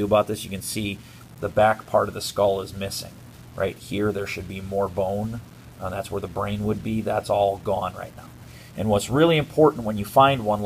about this. You can see the back part of the skull is missing. Right here there should be more bone. Uh, that's where the brain would be. That's all gone right now. And what's really important when you find one